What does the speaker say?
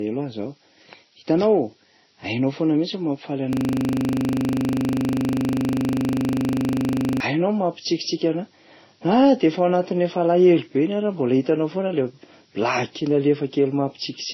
malahelo aza aho. Hitanao, hainao foana mihitsy ny mampifaly anahy hainao ny mampitsikitsiky anahy. Na de efa ao anatin'ny efa alahelo be iny ary aho mbola hitanao foana lay blagy kely alefa kely mampitsikitsiky